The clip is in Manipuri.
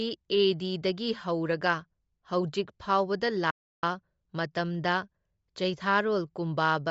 ꯑꯦ ꯗꯤꯗꯒꯤ ꯍꯧꯔꯒ ꯍꯧꯖꯤꯛ ꯐꯥꯎꯕꯗ ꯂꯥꯛꯄ ꯃꯇꯝꯗ ꯆꯩꯊꯥꯔꯣꯜ ꯀꯨꯝꯕꯥꯕꯥ